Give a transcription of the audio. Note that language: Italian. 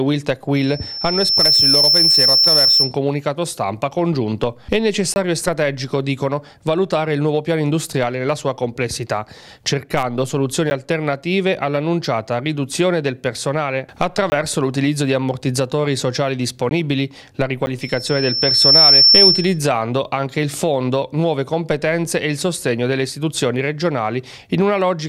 Wiltec Will hanno espresso il loro pensiero attraverso un comunicato stampa congiunto. È necessario e strategico, dicono, valutare il nuovo piano piano industriale nella sua complessità, cercando soluzioni alternative all'annunciata riduzione del personale attraverso l'utilizzo di ammortizzatori sociali disponibili, la riqualificazione del personale e utilizzando anche il fondo, nuove competenze e il sostegno delle istituzioni regionali in una logica